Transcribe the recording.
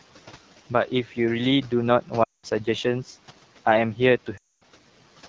but if you really do not want suggestions I am here to